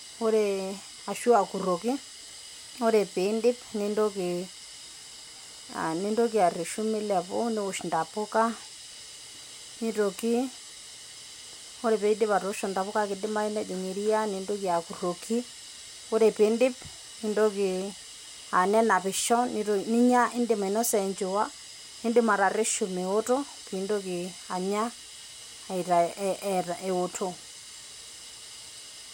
ore ashu akuroki, ore piindip nintoki areshu meiliapu neosh ntapuka neitoki ore peidip atoosho intapuka nejing' iria niintoki akuroki, ore piidip nintoki aa nenapisho ninya iindim ainosie enchuuwa, niindim ateresho meoto piintoki anya eoto.